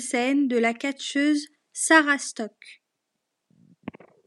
scène de la catcheuse Sarah Stock.